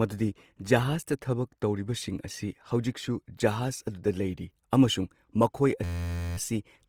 ꯃꯗꯨꯗꯤ ꯖꯍꯥꯖꯇ ꯊꯕꯛ ꯇꯧꯔꯤꯕꯁꯤꯡ ꯑꯁꯤ ꯍꯧꯖꯤꯛꯁꯨ ꯖꯍꯥꯖ ꯑꯗꯨꯗ ꯂꯩꯔꯤ ꯑꯃꯁꯨꯡ ꯃꯈꯣꯏ ꯑꯁꯤ